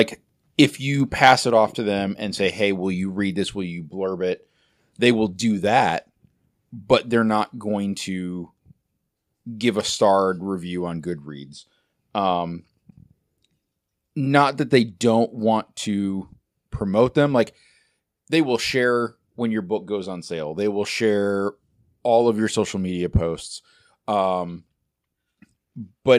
Like, if you pass it off to them and say, hey, will you read this? Will you blurb it? They will do that, but they're not going to give a starred review on Goodreads. Um, not that they don't want to promote them. Like, they will share when your book goes on sale, they will share all of your social media posts. Um, but